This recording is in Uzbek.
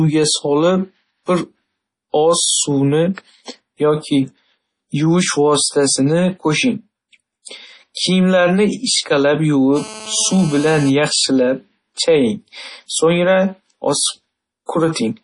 suvga solib, bir oz sovun yoki yuvish vositasini qo'shing. Kiyimlarni ishqalab yuvib, suv bilan yaxshilab chaying, so'ngra osib quriting.